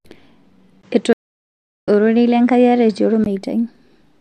orerei lenkai ata etii olmitai